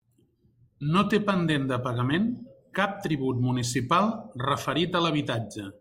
No té pendent de pagament cap tribut municipal referit a l'habitatge.